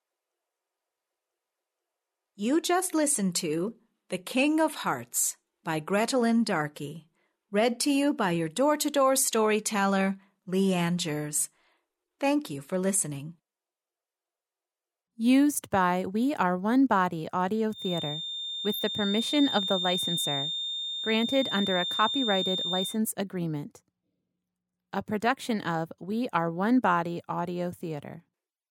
You just listened to The King of Hearts by Gretelin Darkey, read to you by your door to door storyteller, Lee Andrews. Thank you for listening. Used by We Are One Body Audio Theater, with the permission of the licensor, granted under a copyrighted license agreement. A production of We Are One Body Audio Theater.